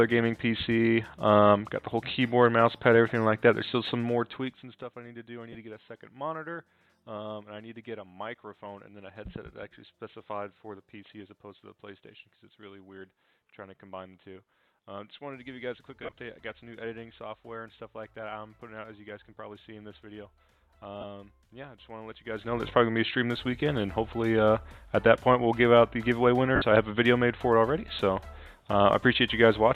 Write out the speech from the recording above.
gaming PC. Um, got the whole keyboard, mouse pad, everything like that. There's still some more tweaks and stuff I need to do. I need to get a second monitor, um, and I need to get a microphone and then a headset that's actually specified for the PC as opposed to the PlayStation because it's really weird trying to combine the two. Um, just wanted to give you guys a quick update. I got some new editing software and stuff like that I'm putting out, as you guys can probably see in this video. Um, yeah, I just want to let you guys know there's probably going to be a stream this weekend, and hopefully uh, at that point we'll give out the giveaway winners. I have a video made for it already, so uh, I appreciate you guys watching.